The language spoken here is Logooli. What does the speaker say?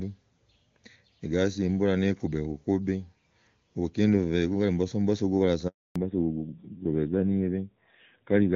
ye imbola ikuba kukubi obukindi bubaho mmbasi nagivala sana. Ombasu gubatsa ne ibi kali